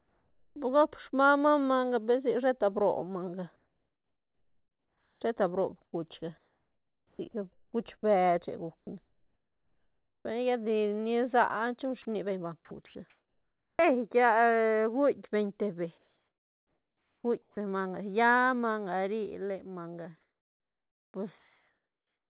gop smama manga per sic sheta brob manga sheta brob cuchga sic cuch beche guc ne pe lla di nisa á chu shinic beñ banga cuchga guitk beñ te beit guitk beñ manga lla manga ri len manga pues